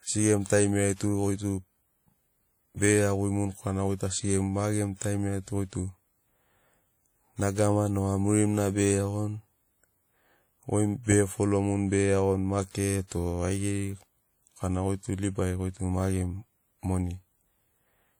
Asi gemu taimiri ai tu goi tu bege iagui muni korana goi tu asi gemu ma gemu taimiri ai tu nagama noga murimuna bege iagoni goi mogo bege folomuni bege iagoni maket o ai geri korana goi tu libari goi tu ma gemu moni.